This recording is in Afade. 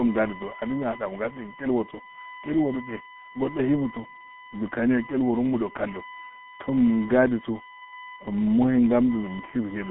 tomg aduso adigendo achamoyse gi she wo tshelwodo bol esiyoso kaniya tshewo kaldo eshelwo roginodo kaldo tomgadus mmehen ngamchidu mushurhe du